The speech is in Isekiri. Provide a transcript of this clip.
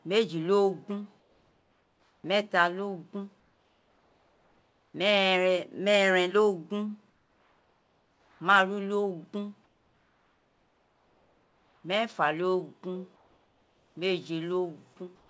meeji-le-ogun, meeta-le-ogun meeren-le-ogun, maaru-le-ogun, meefa-le- ogun, meeje-le-ogun